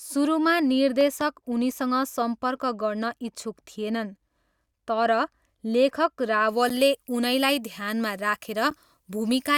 सुरुमा निर्देशक उनीसँग सम्पर्क गर्न इच्छुक थिएनन्, तर, लेखक रावलले उनैलाई ध्यानमा राखेर भूमिका